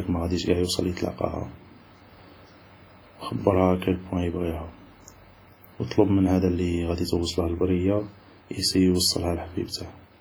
ماغاديش قاع يوصل يتلاقاها ، و خبرها اكال بوان يبغيها ، و طلب من هادا الي غادي توصله لبرية ياسييي يوصلها لحبيبته